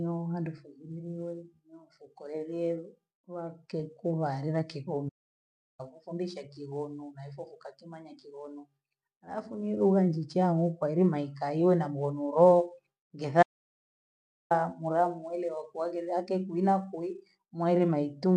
anda shubiliye no shukaelie wakekubali wakikuona wasembuse kivono naivoroka ukatuma nyakivono, halafu ni ileile nji chana ekwaelimaeka iwe na muonoroo ndihachiye muraa, muraa muule wa kwaagilake nkuina ku mueli maitunya